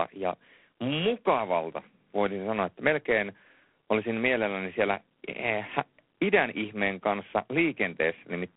ja mukavalta. Voisin sanoa, että melkein olisin mielelläni siellä eh, idän ihmeen kanssa liikenteessä. Nimittäin